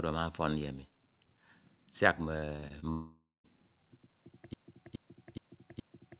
odo ama ofọn ye ami siak mme